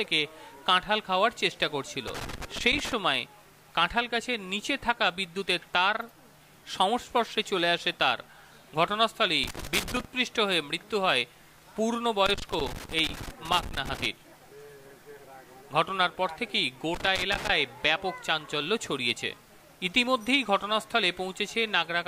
থেকে কাঁঠাল খাওয়ার চেষ্টা করছিল সেই সময় কাঁঠাল গাছের নিচে থাকা বিদ্যুতের তার সংস্পর্শে চলে আসে তার ঘটনাস্থলেই বিদ্যুৎপৃষ্ট হয়ে মৃত্যু হয় পূর্ণবয়স্ক এই মাকনাহাতির ঘটনার পর থেকেই গোটা এলাকায় ব্যাপক চাঞ্চল্য ছড়িয়েছে ইতিমধ্যেই ঘটনাস্থলে পৌঁছেছে নাগরাকাটা